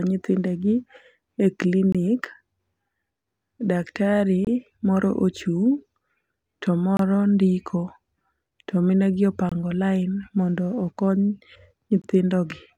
nyithinde gi e clinic . Daktari moro ochung' to moro ndiko to mine gi opango lain mondo okony nyithindo gi.